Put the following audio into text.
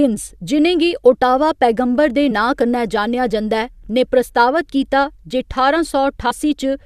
Wiggins, जि'नें गी Ottawa पैगम्बर दे नांऽ कन्नै जानेआ जंदा ऐ, ने प्रस्तावत कीता जे ठारां सौ ठासी च